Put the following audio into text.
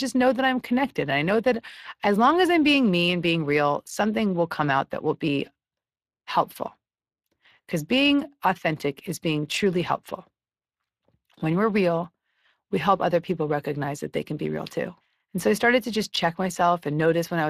just know that I'm connected. And I know that as long as I'm being me and being real, something will come out that will be helpful. Because being authentic is being truly helpful. When we're real, we help other people recognize that they can be real too. And so I started to just check myself and notice when I